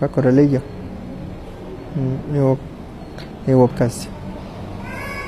koralillo. Iwa casi,